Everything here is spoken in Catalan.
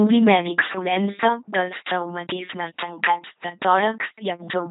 mèdic forense dels traumatismes tancats de tòrax i abdomen.